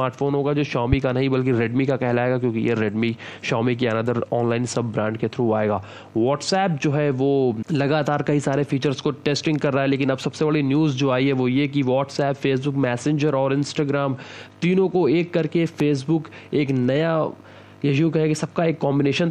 smartphone होगा जो Xiaomi का नहीं बल्कि रेडमी का कहलाएगा क्योंकि ये रेडमी शॉमी की अनदर ऑनलाइन सब ब्रांड के थ्रू आएगा व्हाट्सएप जो है वो लगातार कई सारे फीचर्स को टेस्टिंग कर रहा है लेकिन अब सबसे बड़ी न्यूज़ जो आई है वो ये कि व्हाट्सएप फेसबुक मैसेंजर और इंस्टाग्राम तीनों को एक करके फेसबुक एक नया ये का है कि सबका एक कॉम्बिनेशन